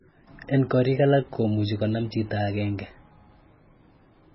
En korik alak komuche konam chito agenge.